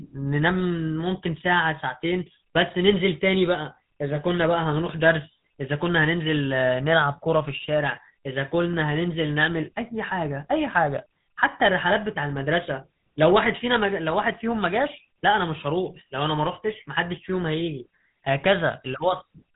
ننام ممكن ساعة ساعتين بس ننزل تاني بقى اذا كنا بقى هنروح درس اذا كنا هننزل آه، نلعب كرة في الشارع اذا كنا هننزل نعمل اي حاجة اي حاجة حتى الرحلات بتاع المدرسة لو واحد فينا مج... لو واحد فيهم ما جاش لا انا مش هروح لو انا ما روحتش محدش فيهم هيجي هكذا اللي هو